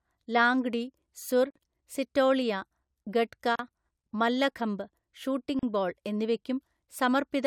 Langdi, Sur, Sitolia, Gatka, Mallakhamb, shooting ball എന്നിവയ്ക്കും സമർപ്പിത